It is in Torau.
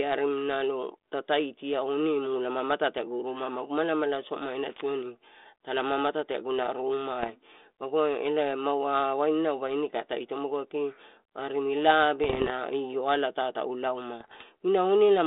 abea arimi nalo ta taitiau unimu la matate agu ruma magu malamala soma ena tioni. agunarumai magu a elae waini inaoba ine kae taitio arimi laa bea ena alatae ita tau lauma. Inau ine la